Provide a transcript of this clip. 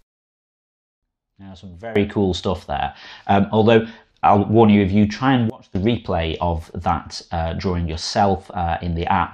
Now, some very cool stuff there. Um, although I'll warn you if you try and watch the replay of that uh, drawing yourself uh, in the app